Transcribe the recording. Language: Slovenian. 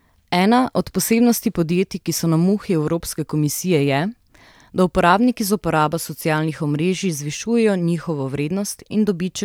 Ena od posebnosti podjetij, ki so na muhi evropske komisije, je, da uporabniki z uporabo socialnih omrežij zvišujejo njihovo vrednost in dobiček